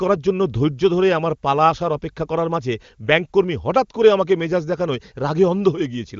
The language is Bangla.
করার জন্য ধৈর্য ধরে আমার পালা আসার অপেক্ষা করার মাঝে ব্যাঙ্ক কর্মী হঠাৎ করে আমাকে মেজাজ দেখানোয় রাগে অন্ধ হয়ে গিয়েছিলাম।